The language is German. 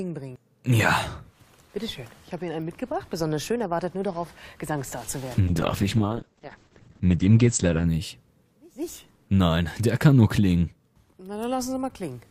Singen bringen. Ja. Bitteschön, ich habe Ihnen einen mitgebracht, besonders schön, er wartet nur darauf, Gesangstar zu werden. Darf ich mal? Ja. Mit dem geht's leider nicht. Nicht? Nein, der kann nur klingen. Na, dann lassen Sie mal klingen.